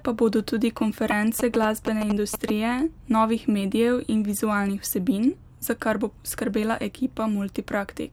pa bodo tudi konference glasbene industrije, novih medijev in vizualnih vsebin, za kar bo skrbela ekipa Multipraktik.